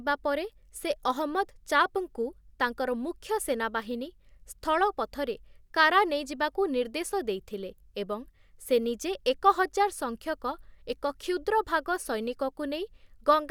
ପରେ ସେ ଅହମ୍ମଦ୍‌ ଚାପ୍‌ଙ୍କୁ, ତାଙ୍କର ମୁଖ୍ୟ ସେନାବାହିନୀ, ସ୍ଥଳ ପଥରେ 'କାରା' ନେଇଯିବାକୁ ନିର୍ଦ୍ଦେଶ ଦେଇଥିଲେ ଏବଂ ସେ ନିଜେ ଏକ ହଜାର ସଂଖ୍ୟକ, ଏକ କ୍ଷୁଦ୍ର ଭାଗ ସୈନିକକୁ ନେଇ ଗଙ୍ଗା